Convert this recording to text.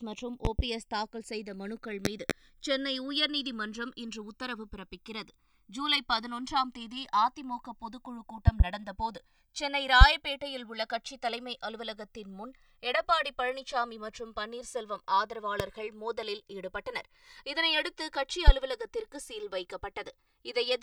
மற்றும் ஓபிஎஸ் தாக்கல் செய்த மனுக்கள் மீது சென்னை உயர்நீதிமன்றம் இன்று உத்தரவு பிறப்பிக்கிறது ஜூலை பதினொன்றாம் தேதி அதிமுக பொதுக்குழு கூட்டம் நடந்தபோது சென்னை ராயப்பேட்டையில் உள்ள கட்சி தலைமை அலுவலகத்தின் முன் எடப்பாடி பழனிசாமி மற்றும் பன்னீர்செல்வம் ஆதரவாளர்கள் மோதலில் ஈடுபட்டனர் இதனையடுத்து கட்சி அலுவலகத்திற்கு சீல் வைக்கப்பட்டது இதை